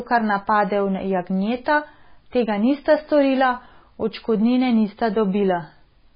krokar napadel jagnjeta, tega nista storila, odškodnine nista dobila.